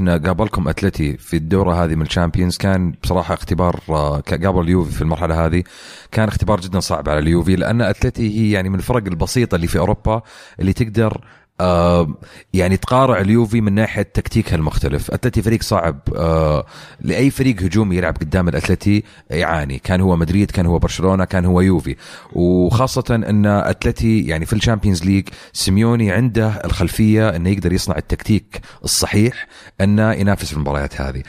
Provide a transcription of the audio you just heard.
ان قابلكم اتلتي في الدوره هذه من الشامبيونز كان بصراحه اختبار آه، قابل اليوفي في المرحله هذه كان اختبار جدا صعب على اليوفي لان اتلتي هي يعني من الفرق البسيطه اللي في اوروبا اللي تقدر آه، يعني تقارع اليوفي من ناحيه تكتيكها المختلف، اتلتي فريق صعب آه، لاي فريق هجومي يلعب قدام الاتلتي يعاني، كان هو مدريد، كان هو برشلونه، كان هو يوفي، وخاصه ان اتلتي يعني في الشامبيونز ليج سيميوني عنده الخلفيه انه يقدر يصنع التكتيك الصحيح انه ينافس في المباريات هذه،